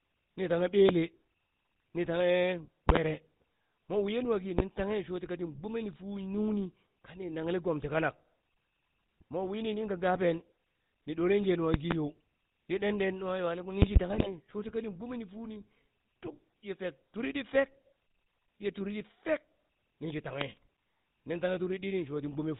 ni tanghe ɓele, ni tanghe gbere mon wi ye nwaki nin tanghe shoti katin gbomeni fu nuŋni kani nangle gom ti kanak, mo wini ninka ga pen ni ɗoren je nwakiyo, ye ɗenɗen nwa ywale kung nin shi tanghe shoti katin gbome fu ni duk ye fek turiɗit fek ye turiɗit fek! ninshi tanghe, nin tanghe turi ɗitɗi shoti gbome